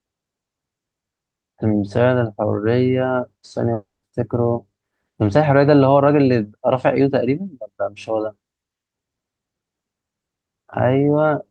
تمثال الحرية ثانية أفتكره تمثال الحرية ده اللي هو الراجل اللي رافع إيده تقريبا ولا مش هو ده؟ ايوه